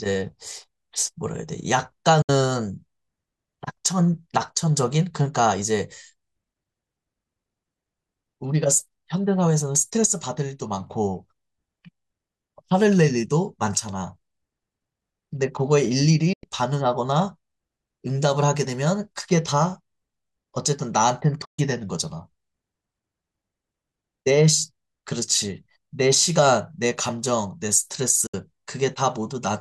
이제 뭐라 해야 돼? 약간은 낙천, 낙천적인? 그러니까 이제 우리가 스- 현대사회에서는 스트레스 받을 일도 많고 화를 낼 일도 많잖아. 근데 그거에 일일이 반응하거나 응답을 하게 되면 그게 다 어쨌든 나한테는 독이 되는 거잖아. 내, 시- 그렇지. 내 시간, 내 감정, 내 스트레스, 그게 다 모두 나한테